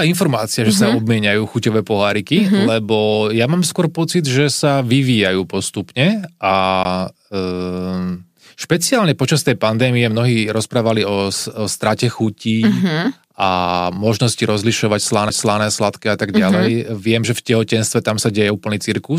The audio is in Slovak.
informácia, že mm-hmm. sa mhm. obmieniajú chuťové poháriky, mm-hmm. lebo ja mám skôr pocit, že sa vyvíjajú postupne a e, špeciálne počas tej pandémie mnohí rozprávali o, o strate chutí mm-hmm a možnosti rozlišovať slané, sladké a tak mhm. ďalej. Mm-hmm. Viem, že v tehotenstve tam sa deje úplný cirkus,